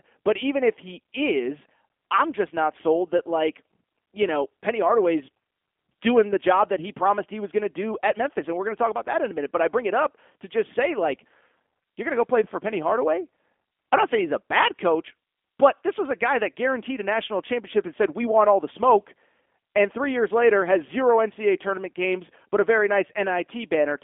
But even if he is, I'm just not sold that, like, you know, Penny Hardaway's doing the job that he promised he was going to do at Memphis. And we're going to talk about that in a minute. But I bring it up to just say, like, you're going to go play for Penny Hardaway? I'm not saying he's a bad coach, but this was a guy that guaranteed a national championship and said, we want all the smoke and three years later has zero NCAA tournament games, but a very nice NIT banner to